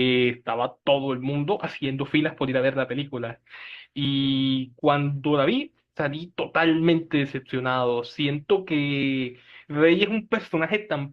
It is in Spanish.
eh, estaba todo el mundo haciendo filas por ir a ver la película. Y cuando la vi, salí totalmente decepcionado. Siento que Rey es un personaje tan